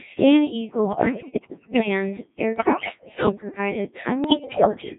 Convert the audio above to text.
ScanEagle unmanned aircraft system provided timely intelligence